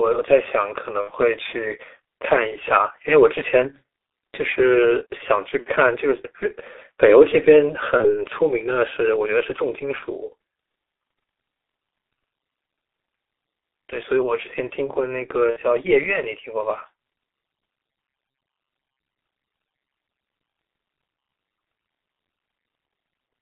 我在想可能会去看一下，因为我之前就是想去看，就是瑞北欧这边很出名的是，我觉得是重金属，对，所以我之前听过那个叫夜愿，你听过吧？